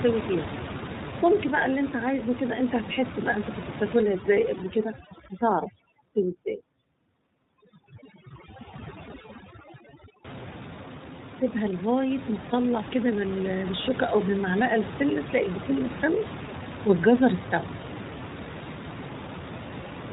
فيها السمك بقى اللي انت عايزه كده انت هتحس بقى انت كنت بتاكلها ازاي قبل كده هتعرف تستوي ازاي سيبها لغايه ما تطلع كده بال- بالشوكه او بالمعلقه البسله تلاقي البسله استوت والجزر استوى